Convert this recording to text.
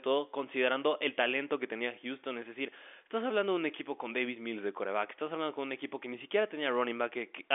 todo considerando el talento que tenía Houston. Es decir, estás hablando de un equipo con Davis Mills de coreback, estás hablando con un equipo que ni siquiera tenía running back,